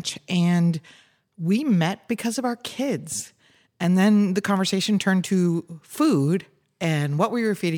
and we met because of our kids. And then the conversation turned to food and what we were feeding